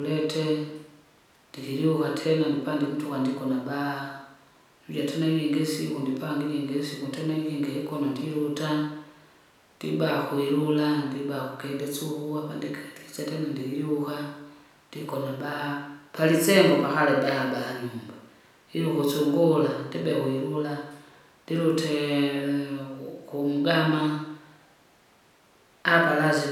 mulete, ndikiliuka tena ndipande mutuka ndiko nabaa, luja tena ilingi isuku ndipange ijingi isiku tena ikingi ikuna ndiluta, ndiba kuilula, ndibaa kukende sikuwa apandikendise tena ndiliugha, ndikona baa. Palisengo pakale baba nanyumba, ila ukusyungura ndibe kuilula, ndilutee! ku- kumgama, apa lazima